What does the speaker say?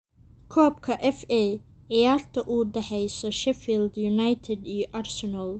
Koobka FA: Ciyaarta u dhaxaysa Sheffield United iyo Arsenal